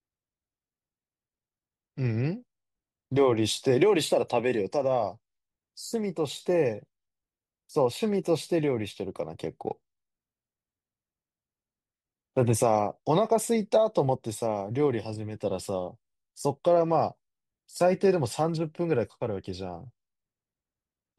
う。うん、うん料理して、料理したら食べるよ。ただ、趣味として、そう、趣味として料理してるかな、結構。だってさ、お腹空いたと思ってさ、料理始めたらさ、そっからまあ、最低でも30分ぐらいかかるわけじゃん。